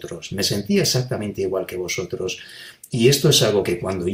me sentía exactamente igual que vosotros. Y esto es algo que cuando